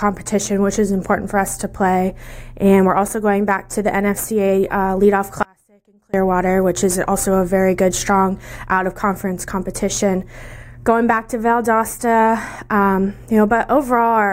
competition, which is important for us to play. And we're also going back to the NFCA uh, Leadoff Clearwater, which is also a very good, strong out of conference competition going back to Valdosta, um, you know, but overall our,